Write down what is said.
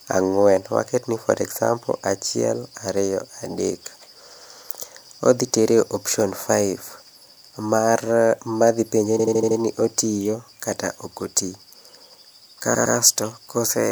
ang'wen. Waket ni for example achiel ariyo adek. Odhitere e option five, madhipenje ni otiyo kata okoti. Kasto